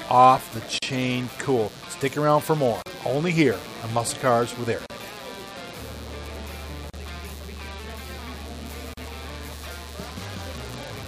off the chain cool. Stick around for more, only here on Muscle Cars with Eric.